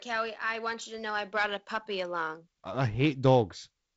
Cowie. I want you to know I brought a puppy along. I hate dogs.